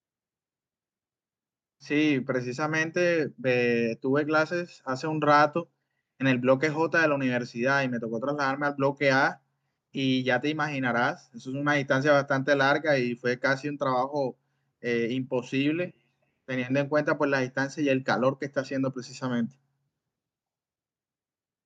Sí, precisamente eh, tuve clases hace un rato en el bloque J de la universidad y me tocó trasladarme al bloque A y ya te imaginarás, eso es una distancia bastante larga y fue casi un trabajo eh, imposible, teniendo en cuenta pues la distancia y el calor que está haciendo precisamente.